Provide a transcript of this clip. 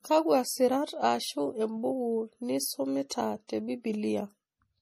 Kakwa sirat ashu embuku nisumita te Biblia